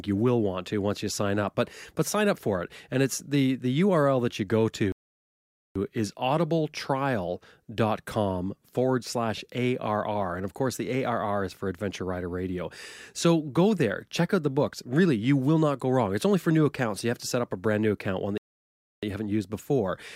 you will want to once you sign up, but but sign up for it. And it's the the URL that you go to is Audible Trial dot com forward slash ARR. And of course, the ARR is for Adventure Rider Radio. So go there, check out the books. Really, you will not go wrong. It's only for new accounts. So you have to set up a brand new account, one that you haven't used before.